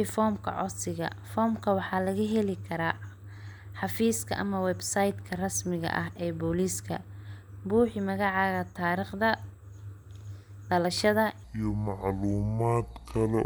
foomka buuxi tariqda dalashada